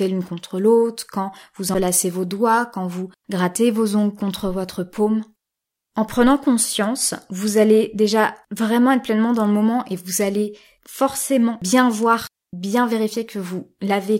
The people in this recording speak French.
l'une contre l'autre, quand vous entrelacez vos doigts, quand vous grattez vos ongles contre votre paume. En prenant conscience, vous allez déjà vraiment être pleinement dans le moment et vous allez forcément bien voir, bien vérifier que vous lavez